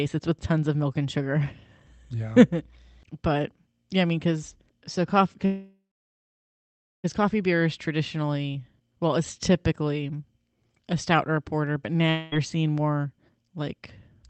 case it's with tons of milk and sugar. Yeah. but yeah, I mean, because so coffee, because coffee beer is traditionally, well, it's typically a stout or a porter, but now you're seeing more like